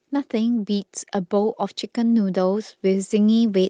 nothing beats a bowl of Chicken Noodles with Zingy Red